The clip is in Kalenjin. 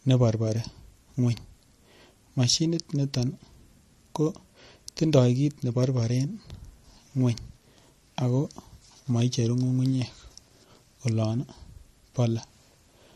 ne borbori ngwony mashinit niton kotindoi kit ne borboren ngwony ago moicheru ngungunyek olon bole